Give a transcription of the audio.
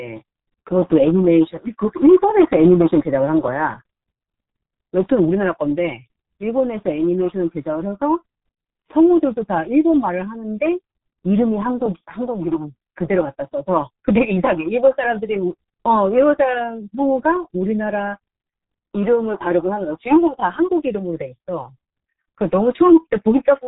그것도 애니메이션, 이- 그것도 일본에서 애니메이션 제작을 한 거야. 웹툰 우리나라 건데, 일본에서 애니메이션 제작을 해서 성우들도 다 일본 말을 하는데, 이름이 한국, 한국 이름 그대로 갖다 써서, 근데 되게 이상해. 일본 사람들이, 우- 어, 일본 사람 성우가 우리나라 이름을 발음을 하는 거야. 주인공 다 한국 이름으로 돼 있어. 그 너무 처음 때 보기 조금